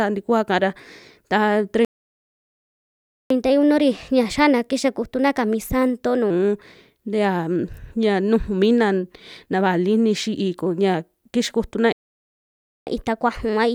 tikuaka ra, ta treinta y uno'ri ñia xiana kixa kutuna kamisanto nuu tea unm ya nuju miina na vali nixii ku yia kixa kutuna itaa kuaju a